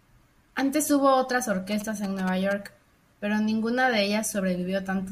Antes hubo otras orquestas en Nueva York, pero ninguna de ellas sobrevivió tanto